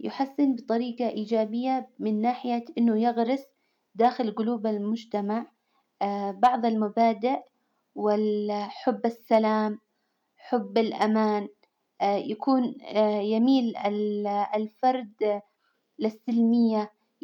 يحسن بطريجة إيجابية من ناحية إنه يغرس داخل جلوب المجتمع بعض المبادئ، وال- حب السلام، حب الأمان يكون يميل الفرد للسلمية،